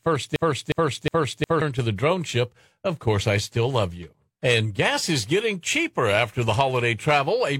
return to the drone ship. Of course, I still love you. And gas is getting cheaper after the holiday travel.